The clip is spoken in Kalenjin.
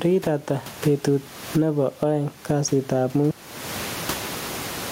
tarigit ata betut nebo oeng kasit ab muut